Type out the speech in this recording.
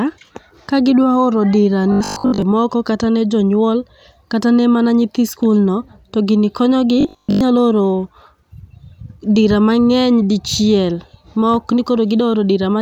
ka gidwaoro dira ne skunde moko kata ne jonywol kata ne mana nyithi skulno to gini konyo gi, ginyalo oro dira mang'eny dichiel maokni koro gidwaoro dira